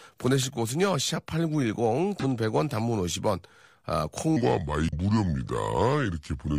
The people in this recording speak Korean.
보내실 곳은요, 샵8910, 장문 100원, 단문 50원, 아, 콩과 마이키는 무료입니다. 이렇게